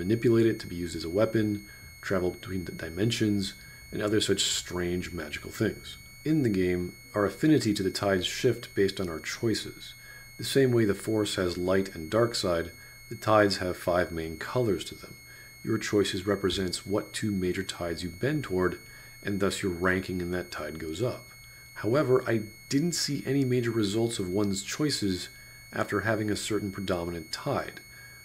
manipulate it to be used as a weapon, travel between dimensions, and other such strange magical things. In the game, our affinity to the tides shift based on our choices. The same way the Force has light and dark side, the tides have five main colors to them. Your choices represents what two major tides you bend toward, and thus your ranking in that tide goes up. However, I didn't see any major results of one's choices after having a certain predominant tide.